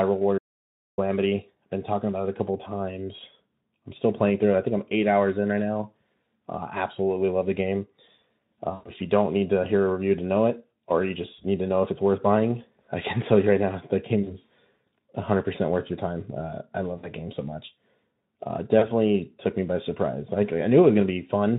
Hyrule Warriors Calamity. I've been talking about it a couple times. I'm still playing through it. I think I'm eight hours in right now. Uh, absolutely love the game. Um, if you don't need to hear a review to know it, or you just need to know if it's worth buying, I can tell you right now that game is 100% worth your time. Uh, I love game so much. Uh, definitely took me by surprise. Like I knew it was going to be fun,